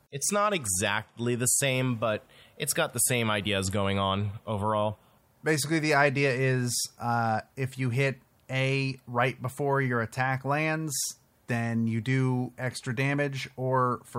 It's not exactly the same, but it's got the same ideas going on overall. Basically, the idea is uh, if you hit A right before your attack lands, then you do extra damage, or for